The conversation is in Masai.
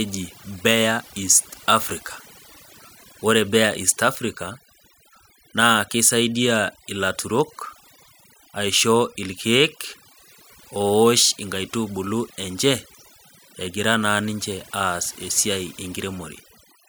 keji bare east Africa ore bare east Africa naa kisaidia ilaturok isho irkeek oosh inkaitubulu enye egira naa ninche aas esiai enkiremore